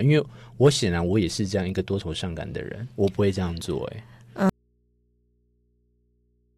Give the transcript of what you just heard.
因为我显然我也是这样一个多愁善感的人，我不会这样做。哎，